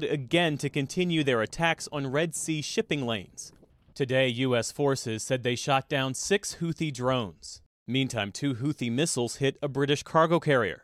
again to continue their attacks on Red Sea shipping lanes. Today, U.S. forces said they shot down six Houthi drones. Meantime, two Houthi missiles hit a British cargo carrier.